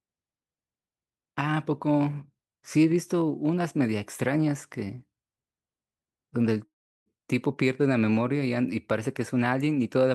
ah, ¿a poco. Sí, he visto unas media extrañas que, donde el tipo pierde la memoria y, an- y parece que es un alien y toda la